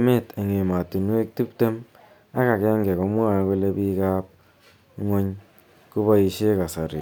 emet eng emotunwek tip tem ak agenge komwae kole pik ab ng'unch koboishe kasari